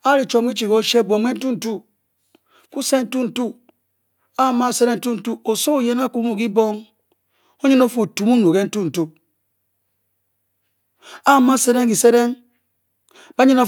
a a-ri chwom set ntuntu kaset ntuntu a amu a-set ng ntunta osowo oyen mu mu aku kyibonge o-nyit ng o-Fu otu mun mu ke ntunta A amu a-set ng byise deng ba-nyit ng